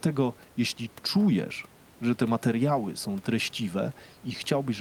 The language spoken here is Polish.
Dlatego, jeśli czujesz, że te materiały są treściwe i chciałbyś,